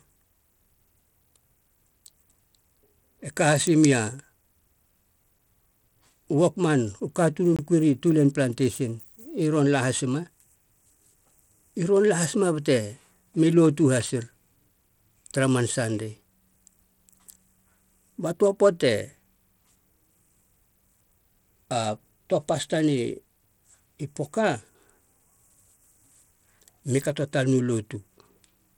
e ka hasimia u wokman, u katuun kui ri tulein platasion i ron la hasima i ron la hasima bate mi lotu hasir tara man sandei. ba toa poate a toa pasta ni poka mi kato talena u lotu,